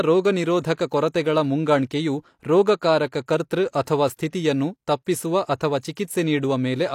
ರೋಗನಿರೋಧಕ ಕೊರತೆಗಳ ಮುಂಗಾಣ್ಕೆಯು, ರೋಗಕಾರಕ ಕರ್ತೃ ಅಥವಾ ಸ್ಥಿತಿಯನ್ನು, ತಪ್ಪಿಸುವ ಅಥವಾ ಚಿಕಿತ್ಸೆ ನೀಡುವ ಮೇಲೆ